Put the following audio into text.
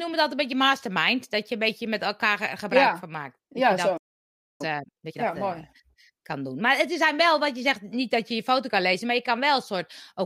het altijd een beetje mastermind. Dat je een beetje met elkaar gebruik van maakt. Dat ja, je dat, je dat, kan doen. Maar het is wel, wat je zegt, niet dat je je foto kan lezen, maar je kan wel een soort ook